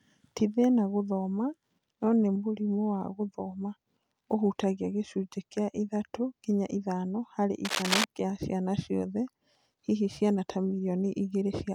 Ti thĩna wa gũthoma, no nĩ mũrimũ wa gũthoma; "ũhutagia gĩcunjĩ kĩa ithatũ [3 ] nginya ithano [5] harĩ igana kĩa ciana ciothe, hihi ciana ta mirioni igĩrĩ [2 ] cia